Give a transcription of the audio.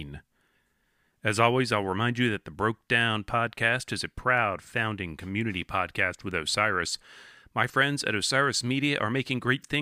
As always, I'll remind you that the Broke Down Podcast is a proud founding community podcast with Osiris. My friends at Osiris Media are making great things